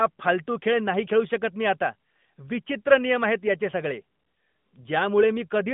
फालतू खेळ नाही खेळू शकत मी आता. विचित्र नियम आहेत याचे सगळे, ज्यामुळे मी कधीच